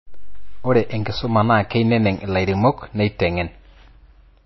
ore enkisuma naa keineneng' ilairemok neiteng'en